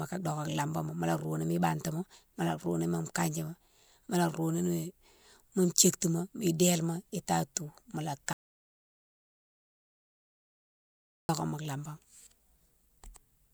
ka doké lambama, moa rouni ibantima, mola rouni mo kandjima, mola rouni mo djoutima, idélé ma tatou mola doké mo lambama.